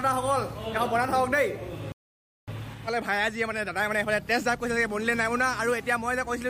দাদাসকল এখন বনাই থাকক দেই ফালে ভায়াজীয়ে মানে দাদাই মানে এইফালে টেষ্ট ড্ৰাইভ কৰিছে বনিলে নাই মানে আৰু এতিয়া মই যে কৈছিলোঁ